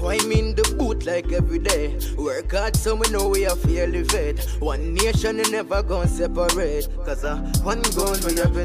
why I'm in the boot like every day. Work hard so we know we are fairly fed. One nation and never gonna separate. Cause uh, one gun we have